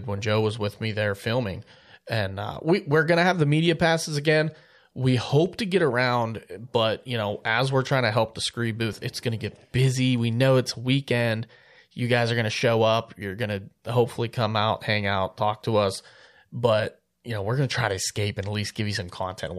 when Joe was with me there filming. And uh, we, we're going to have the media passes again. We hope to get around, but you know, as we're trying to help the Skre booth, it's going to get busy. We know it's weekend. You guys are going to show up. You're going to hopefully come out, hang out, talk to us. But you know, we're gonna try to escape and at least give you some content on